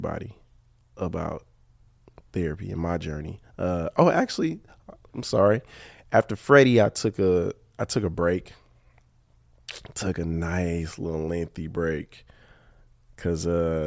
everybody about therapy and my journey. Uh, oh, actually, I'm sorry. After Freddie, I took a I took a break. took a nice little lengthy break because uh,